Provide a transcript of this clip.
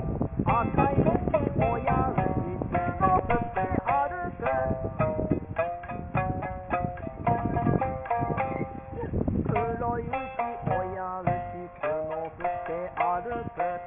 老鱼戏，小鱼戏。